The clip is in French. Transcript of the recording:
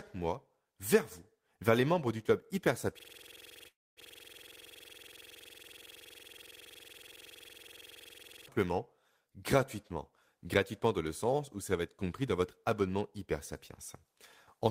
mois vers vous vers les membres du club Hyper Sapiens simplement gratuitement. Gratuitement dans le sens où ça va être compris dans votre abonnement Hyper Sapiens.